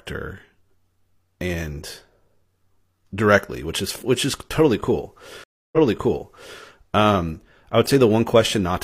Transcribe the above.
director and directly, which is which is totally cool. Um, I would say the one question not